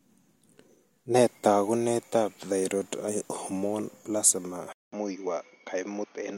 Nee taakunetaab Thyroid hormone plasma muuywa kaimut en